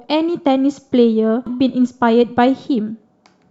any tennis player not been inspired by him